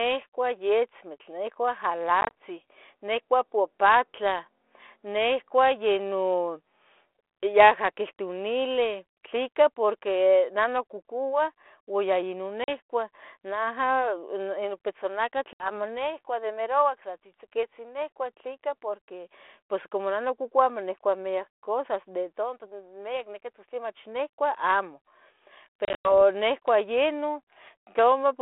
nihcua yetzmitl, nihcua alatzin, nihcua popatla, nihcua yeh non yaha quiltunile, tlica porque neh nocucua ua yeh ino nihcua, naha ino pitzonacatl amo nihcua de mirauac sa tzitzicotzin nicua, ¿tleca? porque pos como neh nocucua amo nicua miac cosas, de tanto miac niquihtos tlemach nicua amo, pero nihcua yeh non, tlamo